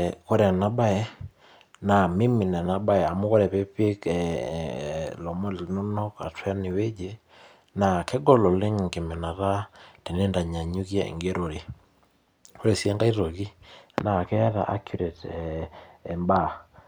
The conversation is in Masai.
naa mimin ena bae amuore pipik ilomon linonok ineweji na kegol oleng' enkiminata tenintanyanyukie enkigerore. Ore sii enkae toki naa ketaa accurate baa